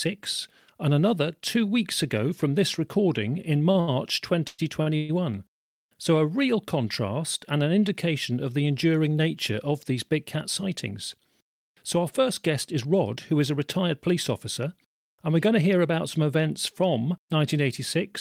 and another two weeks ago from this recording in March 2021. So, a real contrast and an indication of the enduring nature of these big cat sightings. So, our first guest is Rod, who is a retired police officer, and we're going to hear about some events from 1986,